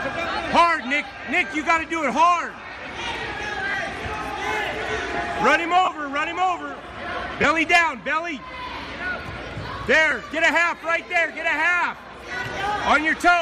down Hard, Nick. Nick, you got to do it hard. Run him over. Run him over. Belly down. Belly. There. Get a half right there. Get a half. On your toes.